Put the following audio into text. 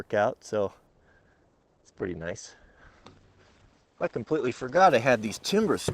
work out. So it's pretty nice. I completely forgot I had these timbers